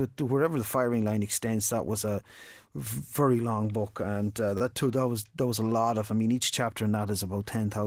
with wherever the firing line extends, that was a very long book, and uh, that too that was that was a lot of. I mean, each chapter in that is about ten